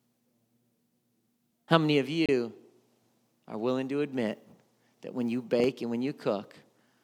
How many of you are willing to admit that when you bake and when you cook,